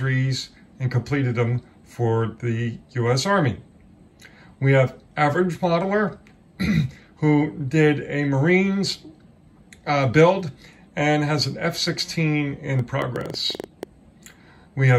entries and completed them for the U.S. Army. We have Average Modeler, who did a Marines uh, build and has an F-16 in progress. We have